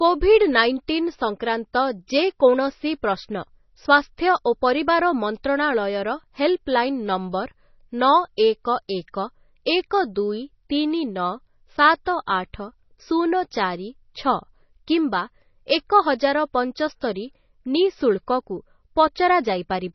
Covid nineteen ସଂକ୍ରାନ୍ତ ଯେ କୌଣସି ପ୍ରଶ୍ନ ସ୍ୱାସ୍ଥ୍ୟ ଓ ପରିବାର ମନ୍ତ୍ରଣାଳୟର ହେଲ୍ପଲାଇନ୍‌ ନମ୍ବର ନଅ ଏକ ଏକ ଏକ ଦୁଇ ତିନି ନଅ ସାତ ଆଠ ଶୂନ ଚାରି ଛଅ କିମ୍ବା ଏକ ହଜାର ପଞ୍ଚସ୍ତରି ନିଃଶୁଳ୍କକୁ ପଚରାଯାଇପାରିବ